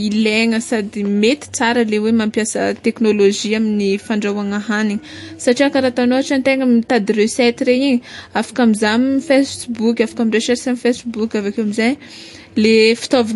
ilaigna sady mety tsara le hoe mampiasa teknôlojia amin'ny fandrahoana hagniny, satria kara ataonao ohatra antegna mitady recetty regny igny afaka mizaha amy facebook afaka mirecherche amy facebook aveke amizay le fitaovag,